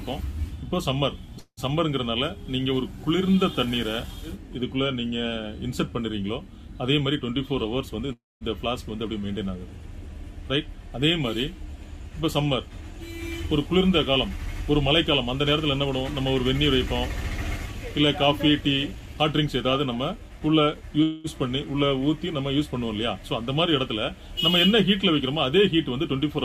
பார்ப்போம் இப்போ சம்மர் சம்மருங்கிறனால நீங்கள் ஒரு குளிர்ந்த தண்ணீரை இதுக்குள்ளே நீங்கள் இன்சர்ட் பண்ணுறீங்களோ அதே மாதிரி டுவெண்ட்டி ஃபோர் ஹவர்ஸ் வந்து இந்த ஃப்ளாஸ்க் வந்து அப்படி மெயின்டைன் ஆகுது ரைட் அதே மாதிரி இப்போ சம்மர் ஒரு குளிர்ந்த காலம் ஒரு மழைக்காலம் அந்த நேரத்தில் என்ன பண்ணுவோம் நம்ம ஒரு வெந்நீர் வைப்போம் இல்லை காஃபி டீ ஹாட் ட்ரிங்க்ஸ் ஏதாவது நம்ம உள்ளே யூஸ் பண்ணி உள்ளே ஊற்றி நம்ம யூஸ் பண்ணுவோம் இல்லையா ஸோ அந்த மாதிரி இடத்துல நம்ம என்ன ஹீட்டில் வைக்கிறோமோ அதே ஹீட் வந்து டுவெண்ட்டி ஃபோர்